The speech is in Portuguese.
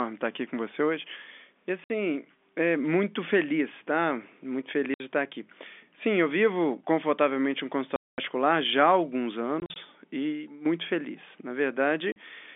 estar aqui com você hoje. E assim, é muito feliz, tá? Muito feliz de estar aqui. Sim, eu vivo confortavelmente um consultório particular já há alguns anos e muito feliz. Na verdade,